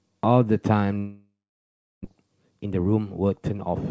all the time in the room were turned off